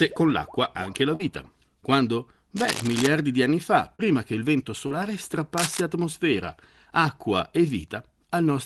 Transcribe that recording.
con l'acqua anche la vita. Quando? Beh, miliardi di anni fa, prima che il vento solare strappasse atmosfera, acqua e vita al nostro